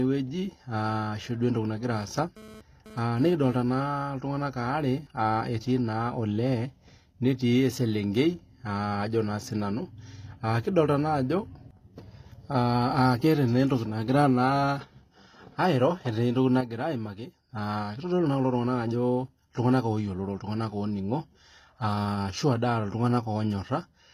wueji, aashu entoki nagira aaza aah nikidolita naa iltungana aare, aaa etii naa oleee netii eselenkei aa ajo naa sii nani, kadolta naa ajo aah keeta nee entoki nagira naa airo, etii entoki nagira aimaaki aah kitodolu naa kulo tungana ajo iltungana ayioloro, Iltungana ooning'o aashu aa shua iltunganaoonyorra